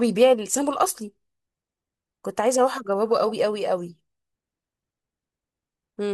بيبيع السينابون الاصلي كنت عايزه اروح اجربه قوي قوي قوي امم